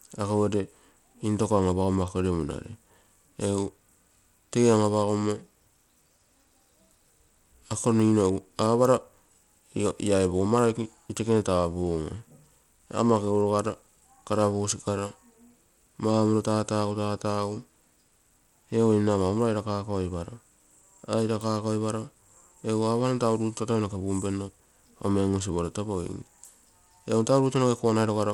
Akogere intoko an-apagommo, akogee monare, egu tege an-apagommo ako ninu egu aparo ia ee pogaa loikene tapunno, aga mma ako rogaro maumoro tatgu, eego inna maumoro airakoiparo kaiabu etaro apanno taa urugito toi noke rogenno omengu siporotopogim egu